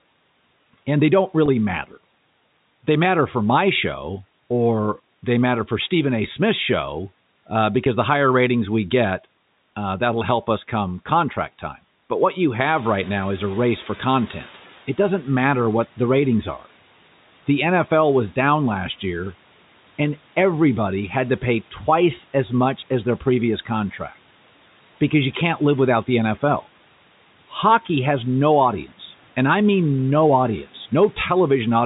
and they don't really matter. They matter for my show, or they matter for Stephen A. Smith's show, uh, because the higher ratings we get, uh, that'll help us come contract time. But what you have right now is a race for content. It doesn't matter what the ratings are. The NFL was down last year, and everybody had to pay twice as much as their previous contract because you can't live without the NFL. Hockey has no audience, and I mean no audience, no television